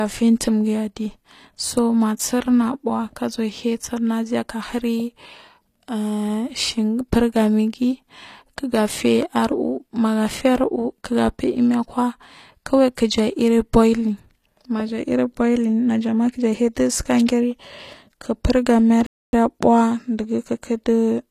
feu mt umgi avi so msdirna afuhga zufe sirna azha ga hiri shik furgamigi gafe ar uuh megafee ar uuh gafe umikwa keway kija irri bo iliing maja irrborlum naja ma kija hiya disika geri k furgamira buuw ɗigu ɗisir